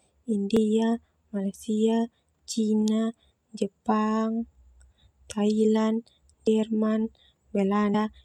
India, Malaysia, Cina, Jepang, Thailand, Jerman, Belanda,